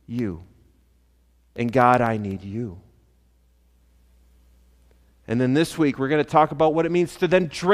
you. And God, I need you. And then this week, we're going to talk about what it means to then drink